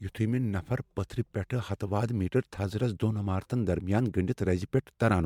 یُتھُے مے نفر پتھرِ پیٹھٕ ہتہٕ وادٕ میٹر تھزرس دون عمارتن درمِیان گنڈِتھ رٕزِ پیٹھہِ تران